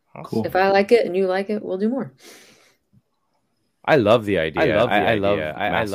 Cool. If I like it and you like it, we'll do more. I love the idea. I, I love